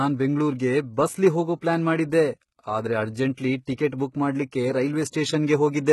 ನಾನ್ ಬೆಂಗಳೂರ್ಗೆ ಬಸ್ಲಿ ಹೋಗೋ ಪ್ಲಾನ್ ಮಾಡಿದ್ದೆ ಆದ್ರೆ ಅರ್ಜೆಂಟ್ಲಿ ಟಿಕೆಟ್ ಬುಕ್ ಮಾಡ್ಲಿಕ್ಕೆ ರೈಲ್ವೆ ಸ್ಟೇಷನ್ಗೆ ಹೋಗಿದ್ದೆ.